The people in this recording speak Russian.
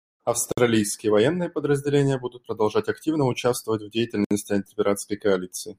Австралийские военные подразделения будут продолжать активно участвовать в деятельности антипиратской коалиции.